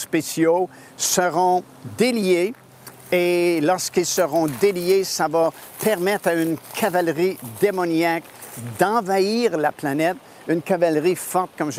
spéciaux seront déliés. Et lorsqu'ils seront déliés, ça va permettre à une cavalerie démoniaque d'envahir la planète une cavalerie forte, comme je